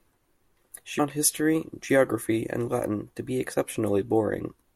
She found history, geography and Latin to be exceptionally boring.